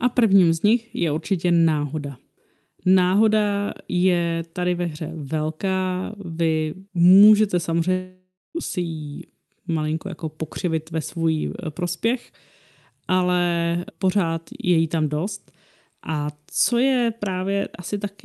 A prvním z nich je určitě náhoda. Náhoda je tady ve hře velká, vy můžete samozřejmě si ji malinko jako pokřivit ve svůj eh, prospěch, ale pořád je jí tam dost. A co je právě asi tak